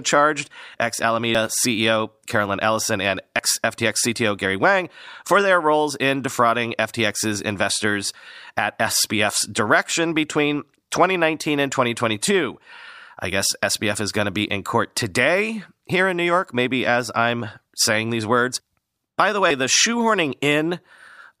charged ex Alameda CEO Caroline Ellison and ex FTX CTO Gary Wang for their roles in defrauding FTX's investors at SBF's direction between 2019 and 2022. I guess SBF is going to be in court today here in New York, maybe as I'm saying these words. By the way, the shoehorning in